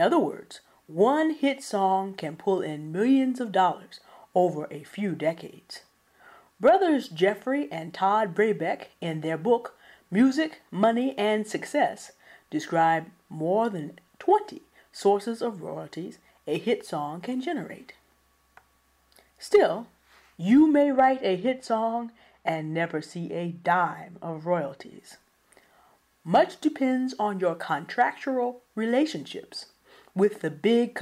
other words, one hit song can pull in millions of dollars over a few decades. Brothers Jeffrey and Todd Brabec, in their book Music, money, and success describe more than 20 sources of royalties a hit song can generate. Still, you may write a hit song and never see a dime of royalties. Much depends on your contractual relationships with the big